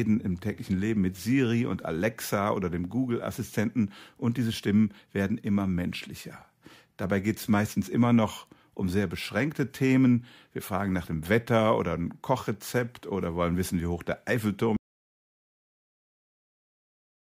reden im täglichen Leben mit Siri und Alexa oder dem Google-Assistenten und diese Stimmen werden immer menschlicher. Dabei geht es meistens immer noch um sehr beschränkte Themen. Wir fragen nach dem Wetter oder ein Kochrezept oder wollen wissen, wie hoch der Eiffelturm